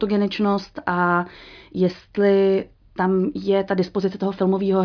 fotogeničnost a jestli tam je ta dispozice toho filmového